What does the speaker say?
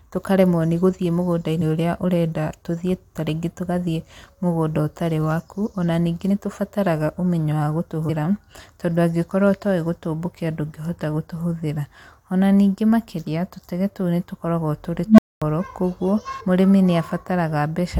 tũkaremwo nĩ gũthiĩ mũgũnda-inĩ ũrĩa ũrenda tũthiĩ ta rĩngĩ tũgathiĩ mũgũnda ũtarĩ waku, ona ningĩ nĩ tũbataraga ũmenyo wa gũtũhũthĩra, tondũ angĩkorwo ũtoĩ gũtũmbũkia ndũngĩhota gũtũhũthĩra. Ona ningĩ makĩria, tũtege tũu nĩ tũkoragwo tũrĩ goro, kũguo, mũrĩmi nĩ abataraga mbeca